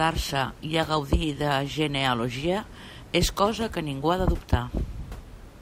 quedar-se i a gaudir de genealogia és cosa que ningú ha de dubtar.